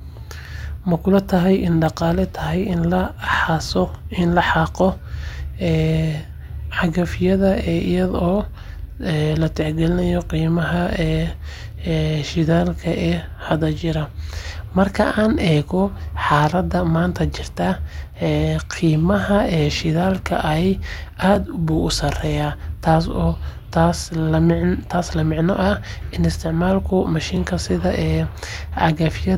Ma kula tahay inay dhaqaale tahay in la xaaqo cagafyada iyadoo la tixgelinayo qiimaha shidaalka ee hadda jira? Marka aan eegno xaaladda maanta jirta, qiimaha shidaalka aad buu u sareeyaa, taasoo la micno ah in isticmaalka mishiinnada sida cagafyada